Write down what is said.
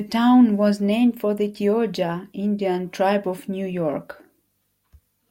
town was named for the Tioga Indian tribe of New York.